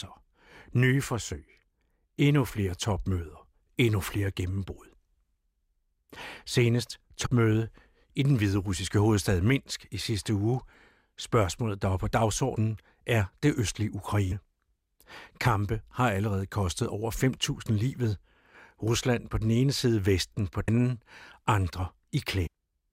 nye forsøg, endnu flere topmøder, endnu flere gennembrud. Senest topmøde i den hvide russiske hovedstad Minsk i sidste uge. Spørgsmålet, der er på dagsordenen, er det østlige Ukraine. Kampe har allerede kostet over 5.000 livet. Rusland på den ene side, Vesten på den anden, andre i klemme.